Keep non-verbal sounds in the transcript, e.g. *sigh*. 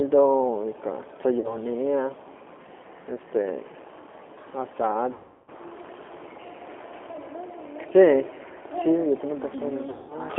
caldo, ika kitziyoniah, este asado, sí, *unintelligible*